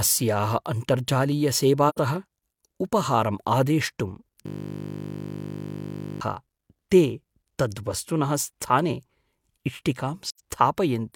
अस्याः अन्तर्जालीयसेवातः उपहारम् आदेष्टुं ते तद्वस्तुनः स्थाने इष्टिकां स्थापयन्ति